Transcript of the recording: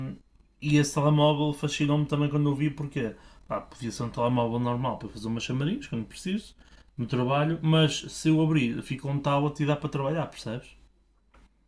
e esse telemóvel fascinou-me também quando eu vi porque pá, podia ser um telemóvel normal para fazer umas chamarinhas quando preciso, no trabalho, mas se eu abrir, fica um tablet e dá para trabalhar, percebes?